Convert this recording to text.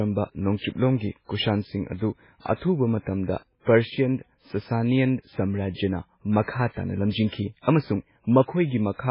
ꯂꯩꯔꯝꯕ ꯅꯣꯡꯆꯨꯞꯂꯣꯝꯒꯤ ꯀꯨꯁꯥꯟꯁꯤꯡ ꯑꯗꯨ ꯑꯊꯨꯕ ꯃꯇꯝꯗ ꯄꯔꯁꯤꯌꯥꯟ ꯁꯁꯅꯤꯌꯥꯟ ꯁꯥꯝꯔꯥꯖ꯭ꯌꯅ ꯃꯈꯥ ꯇꯥꯅ ꯂꯝꯖꯤꯡꯈꯤ ꯑꯃꯁꯨꯡ ꯃꯈꯣꯏꯒꯤ ꯃꯈꯥꯗ